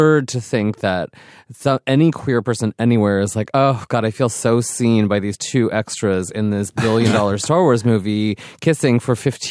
to think that any queer person anywhere is like, oh God, I feel so seen by these two extras in this billion dollar Star Wars movie kissing for